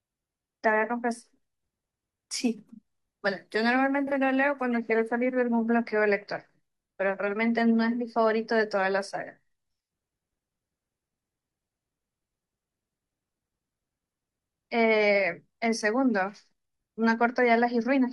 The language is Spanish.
Te voy a confesar. Sí. Bueno, yo normalmente lo leo cuando quiero salir de algún bloqueo lector, pero realmente no es mi favorito de toda la saga. Eh, el segundo, Una corta de alas y ruinas,